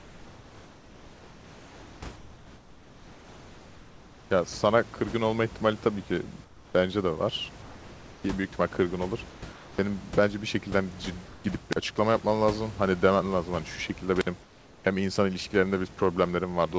ya sana kırgın olma ihtimali tabii ki bence de var ki büyük ihtimal kırgın olur. Senin bence bir şekilde hani cid- gidip açıklama yapman lazım. Hani demen lazım hani şu şekilde benim hem insan ilişkilerinde bir problemlerim vardı